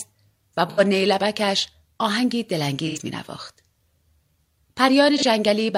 و با نیلبکش آهنگی دلانگیز می پریان جنگلی